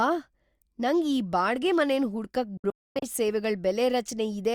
ವಾಹ್, ನಂಗ್ ಈ ಬಾಡಿಗೆ ಮನೆನ್ ಹುಡ್ಕಕ್ ಬ್ರೋಕರೇಜ್ ಸೇವೆಗಳ್ ಬೆಲೆ ರಚನೆ ಇದೆ